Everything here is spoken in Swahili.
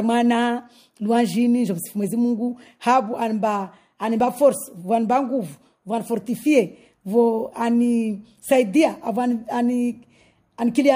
Harmana, Louangini, je me suis Habu, Anba, Anba Force, Van Van Ani ankilia